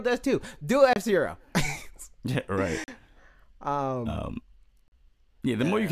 does too. Do F Zero. yeah, right. Um, um, yeah, the more you